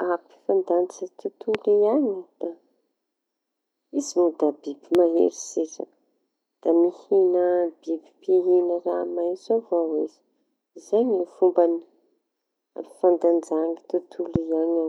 ampifandanja tontoloiaña. Izy moa da biby mahery setra da mihiña biby mpihina raha maïtso avao ny ahiañy mba hampifandanjaha tontolo iaiñana.